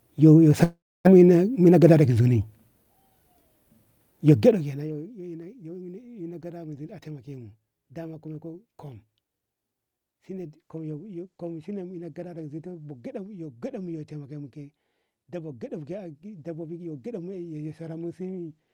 yo yo saran mu ina gadara ki zoni yo gaɗemu mu a taimakemu dama kume ko kum shi inne kumshine mu mu ina gadara ga zito shi inne gaɗau gaɗaune geɗaumu yo ke a taimakemu mu ke daba geɗauke a sara simi